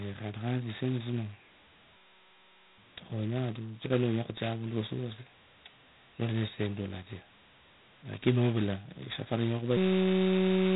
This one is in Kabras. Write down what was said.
Khandi khandi tsisendi tsino, tsikhonya tuu, kachira niwinga khutsa avuntu wosi wosi, nolinetsendi ulotsia, lakini novula asafari inyala khuva